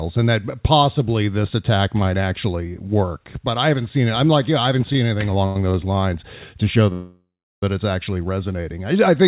and that possibly this attack might actually work. But I haven't seen it. I'm like, yeah, I haven't seen anything along those lines to show that it's actually resonating. I, I think